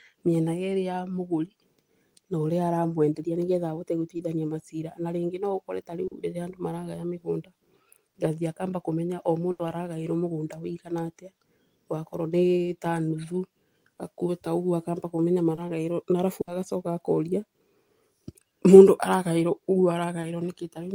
mĩena yerĩ ya mũgũri na ũrĩa aramwenderia, nĩ getha ahoite gũtuithania macira. Na rĩngĩ no ũkore tarĩu rĩrĩa andũ maragaya mĩgũnda njanji akamba kũmenya o mũndũ aragaĩrwo mũgũnda wigana atĩa, wakorwo nĩ ta nuthu kana kwota ũguo akamba kũmenya maragaĩrwo. Na arabu agacoka akoria mũndũ aragaĩrwo ũguo aragaĩrwo nĩkĩ, ta rĩu